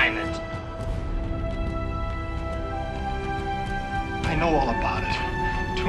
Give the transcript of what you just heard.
it. I know all about it. Two